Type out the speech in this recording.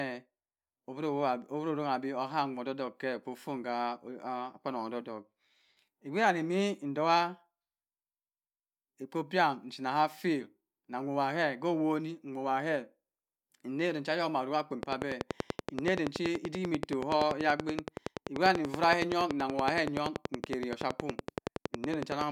mme hoburo orora bi oham odok kweh ofun hah ekwaneng odok odo k egbari meh ntoha ekpo piam nchina hah field nah wowaheh gowonu nwowaheh ned eden cha omma arugh aken pah abeh nedinchi amma rogha akpen pah beh ineh elenchi idik otok ayagbin nwa nvora ohon nkeri offiapiuw nnedea cha anangha